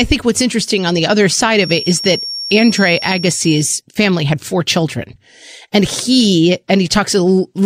think what's interesting on the other side of it is that andre agassi's family had four children and he and he talks